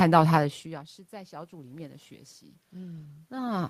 到他的需要，是在小组里面的学习。嗯，那